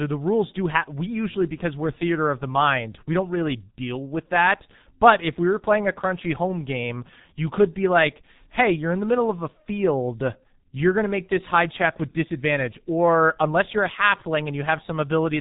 the rules do have. We usually because we're theater of the mind, we don't really deal with that. But if we were playing a crunchy home game, you could be like, hey, you're in the middle of a field you're going to make this hide check with disadvantage. Or unless you're a halfling and you have some ability